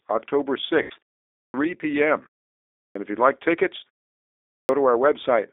October 6th, 3 p.m. And if you'd like tickets, go to our website,